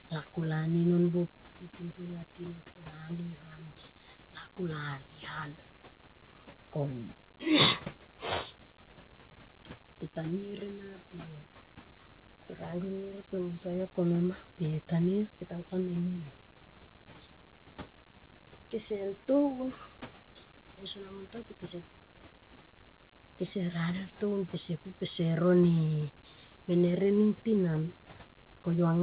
La kula ni no buop tin tonga tin lakula ni han yo ta nir ena pe tunangu nir pe mun tua yo komia ma pe yo ta nir pe ta mung komia meni en ma. Kese ntoun yo sona muntu ke kese radel to un pe kese pu pe kese no ne mene rie ning tinan koyu anga